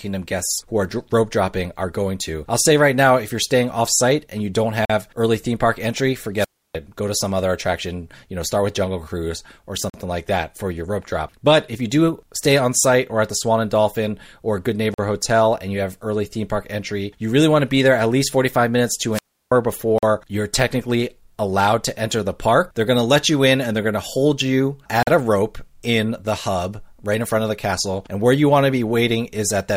Kingdom guests who are dro- rope dropping are going to. I'll say right now, if you're staying off site and you don't have early theme park entry, forget it. Go to some other attraction, you know, start with Jungle Cruise or something like that for your rope drop. But if you do stay on site or at the Swan and Dolphin or Good Neighbor Hotel and you early theme park entry. You really want to be there at least 45 minutes to hour before you're technically allowed to enter the park. They're going to let you in and they're going to hold you at a rope in the hub right in front of the castle. And where you want to be waiting is at